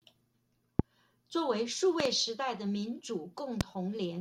作為數位時代的民主共同連